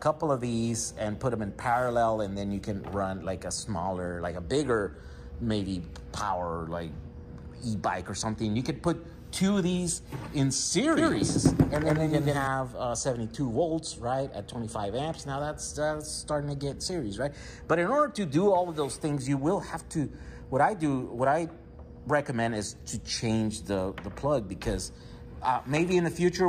couple of these and put them in parallel and then you can run like a smaller, like a bigger maybe power like e-bike or something. You could put two of these in series and then you can have uh, 72 volts, right, at 25 amps. Now that's, that's starting to get serious, right? But in order to do all of those things, you will have to, what I do, what I recommend is to change the, the plug because uh, maybe in the future